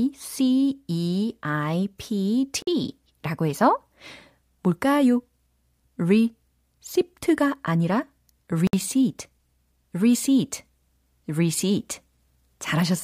R-E-C-E-I-P-T 라고 해서, 뭘까요? r e 리 i 프트가 아니라 receipt, receipt, receipt. 잘하셨어요.